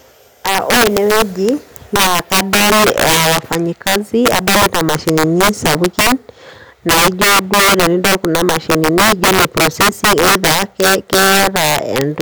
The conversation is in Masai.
Ore ene weuji naa kadol aa wafanyi kazi adolita imashinini sapukin naa ijio duo tenidol kuna mashinini ijio ine processing either keeta